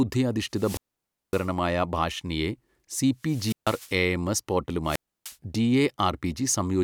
ബുദ്ധി അധിഷ്ഠിത ഉപകരണമായ ഭാഷിനിയെ സിപിജിആർഎഎംഎസ് പോർട്ടലുമായി ഡിഎആർപിജി